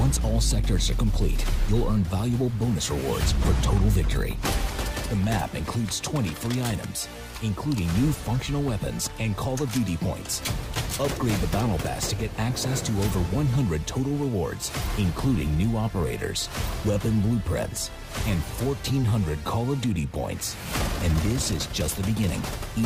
Once all sectors are complete, you'll earn valuable bonus rewards for total victory. The map includes 20 free items, including new functional weapons and Call of Duty points. Upgrade the Battle Pass to get access to over 100 total rewards, including new operators, weapon blueprints, and 1,400 Call of Duty points. And this is just the beginning. Each